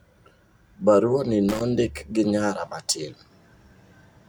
Baruani nondik gi nyara matin.